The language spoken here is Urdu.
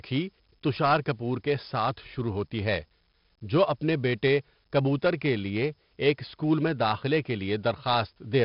سکھی تشار کپور کے ساتھ شروع ہوتی ہے جو اپنے بیٹے کبوتر کے لیے ایک اسکول میں داخلے کے لیے درخواست دے